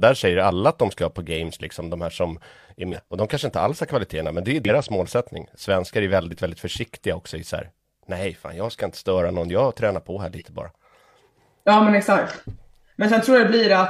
där säger alla att de ska på games, liksom de här som är Och de kanske inte alls har kvaliteterna, men det är deras målsättning. Svenskar är väldigt, väldigt försiktiga också i så här, nej, fan, jag ska inte störa någon, jag tränar på här lite bara. Ja, men exakt. Men sen tror jag det blir att,